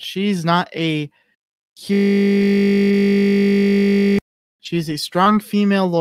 she's not a hero, She's a strong female